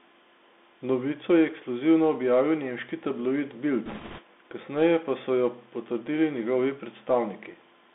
Novico je ekskluzivno objavil nemški tabloid Bild, kasneje pa so jo potrdili njegovi predstavniki.